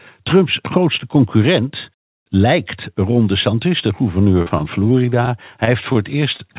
Trumps grootste concurrent lijkt Ron DeSantis, de gouverneur van Florida. Hij heeft voor het eerst